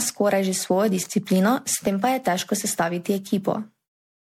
skoraj že svojo disciplino, s tem pa je težko sestaviti ekipo.